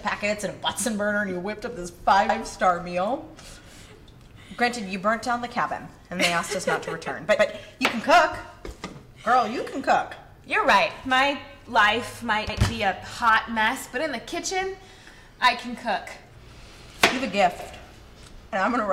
packets and a Bunsen burner and you whipped up this five star meal. Granted, you burnt down the cabin and they asked us not to return, but you can cook. Girl, you can cook. You're right. My life might be a hot mess, but in the kitchen, I can cook. You have a gift. And I'm going to